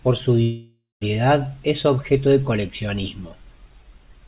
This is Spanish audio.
por su variedad es objeto de coleccionismo.